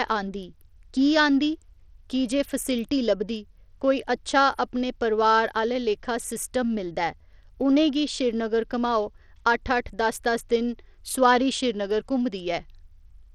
आंदी की आंदी कि जे फैसिलिटी लभदी कोई अच्छा अपने परिवार आह्‌ले लेखा सिस्टम मिलदा ऐं उ'नेंगी श्रीनगर घमाओ अट्ठ, अट्ठ दस्स, दस्स दिन सुआरी श्रीनगर घुम्मदी ऐ